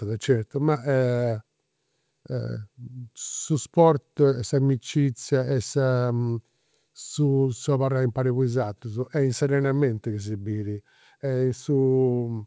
certu, ma su sport est s'amicizia est sa su abarrai impari a is aterus. Est in s'allenamentu chi si biri e su